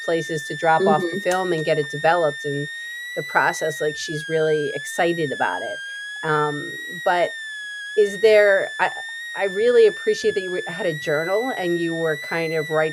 places to drop mm-hmm. off the mm-hmm. film and get it developed and the process like she's really excited about it um, but is there I, I really appreciate that you had a journal and you were kind of writing